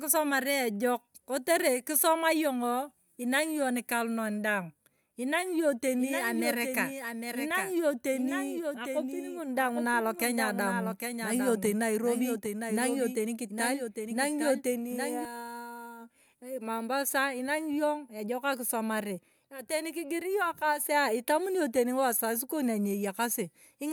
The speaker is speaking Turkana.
akisomare ejok kotere kisoma yong'oo inang'iyong nikalinon daana, inang'iyong teni amerika. inang'iyong teni ng'akopin ng'una daana na lokenya daang. Mang'iyong teni nairobi. inang'iyong teni kital, inang'iyong teni aaa mambasa. inang'iyong ejok akisomare teni kingiryong ekasiaa itamuniyona teni wazazi kon anieyakasi.